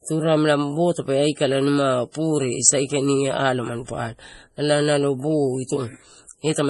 turareme bo tape akula, pure saikain alo manpa alo. Elae bo eh